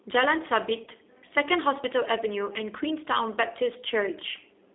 Jalan Sabit Second Hospital Avenue and Queenstown Baptist Church